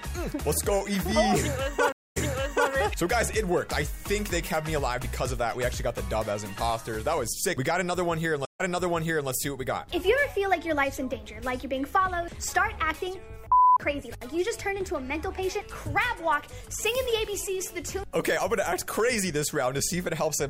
Let's go, EV. Oh, so guys, it worked. I think they kept me alive because of that. We actually got the dub as imposters. That was sick. We got another one here and let's see what we got. If you ever feel like your life's in danger, like you're being followed, start acting crazy. Like you just turned into a mental patient, crab walk, singing the ABCs to the tune. Okay, I'm gonna act crazy this round to see if it helps them